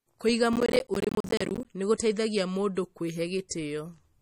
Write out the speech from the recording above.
Kũiga mwĩrĩ ũrĩ mũtheru nĩ gũteithagia mũndũ kwĩhe gĩtĩo.